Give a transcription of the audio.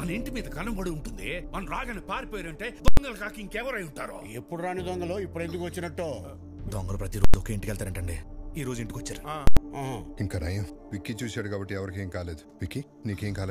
మన ఇంటి మీద కనబడి ఉంటుంది మన రాగానే పారిపోయారంటే దొంగలు కాక ఇంకెవరై ఉంటారు ఎప్పుడు రాని దొంగలు ఇప్పుడు ఎందుకు వచ్చినట్టు దొంగలు ప్రతిరోజు ఒక ఇంటికి వెళ్తారంటండి ఈ రోజు ఇంటికి వచ్చారు ఇంకా నయం విక్కీ చూశాడు కాబట్టి ఎవరికేం కాలేదు విక్కీ నీకేం